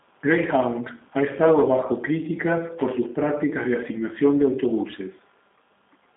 Greyhound ha estado bajo críticas por sus prácticas de asignación de autobuses.